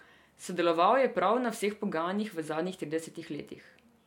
Sodeloval je prav na vseh pogajanjih v zadnjih tridesetih letih.